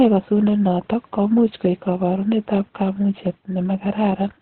kasunet notok ,komuch koek kabarunet ab kamuchet nemakararan.